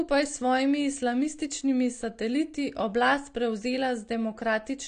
skupaj s svojimi islamističnimi sateliti oblast prevzela z demokratičnimi